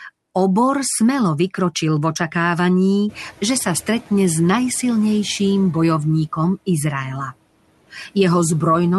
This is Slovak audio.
Obor smelo vykročil v očakávaní, že sa stretne s najsilnejším bojovníkom Izraela. Jeho zbrojnož